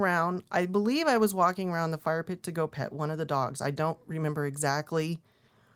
around. I believe I was walking around the fire pit to go pet one of the dogs. I don't remember exactly